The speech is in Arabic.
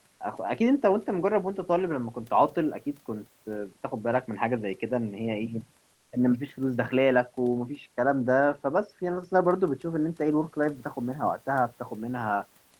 أخ- أكيد أنت وأنت مجرب وأنت طالب لما كنت عاطل أكيد كنت بتاخد بالك من حاجة زي كده إن هي إيه إن مفيش فلوس داخلة لك ومفيش الكلام ده فبس في ناس لا برضو بتشوف إن أنت إيه الورك لايف بتاخد منها وقتها بتاخد منها